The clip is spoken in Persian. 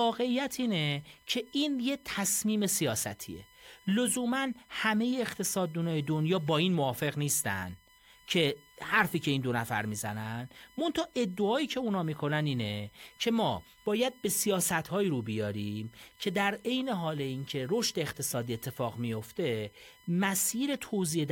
واقعیت اینه که این یه تصمیم سیاستیه لزوما همه اقتصاددونای دنیا با این موافق نیستن که حرفی که این دو نفر میزنن مونتا ادعایی که اونا میکنن اینه که ما باید به سیاست هایی رو بیاریم که در عین حال اینکه رشد اقتصادی اتفاق میفته مسیر توزیع